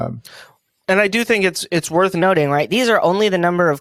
and I do think it's it's worth noting, right? These are only the number of